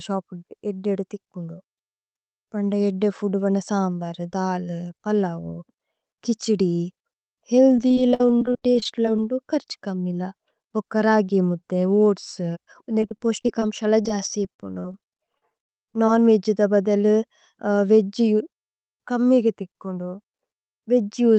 ശോപുദു ഏദ്ദേദു। ഥിക്കുനു പന്ദ ഏദ്ദേ ഫൂദു വനു സമ്ബരു ദലു। പല്ലവു കിഛിദി ഹേഅല്ഥ്യ് ഇല ഉന്ദു തസ്തേ ഇല। ഉന്ദു കര്ഛു കമ്മില ബോക്ക രഗി മുദ്ദേ ഓഅത്സ്। ഉനേദു പോശ്തികമു ശല ജസേ ഇപ്പുനു നോന്। വേഗ്ജിധു ബദലു വേഗ്ജി കമ്മിഗ ഥിക്കുനു। വേഗ്ജി